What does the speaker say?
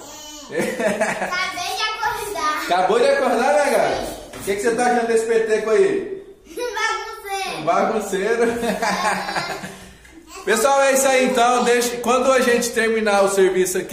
É. Acabei de acordar. Acabou de acordar, né, cara? O que, que você tá achando desse peteco aí? Bagunceiro. Bagunceiro. Pessoal, é isso aí então. Deixa... Quando a gente terminar o serviço